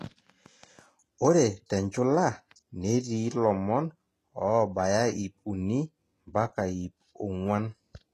Ore tenchula netii lomon oobaya iip uni mpaka iip ong'uan.